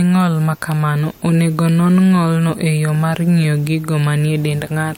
ng'ol ma kamano, onego onon ng'olno e yo mar ng'iyo gigo manie dend ng'ato.